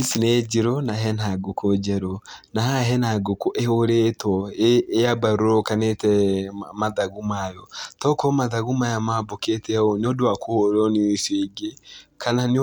ici nĩ njirũ, na hena ngũkũ njerũ. Na haha hena ngũkũ ĩhũrĩtwo, yambarũrũkanĩte mathagu mayo. Tokorwo mathagu maya maya mambũkĩte ũũ nĩ ũndũ wa kũhũrwo nĩ ici ingĩ, kana nĩ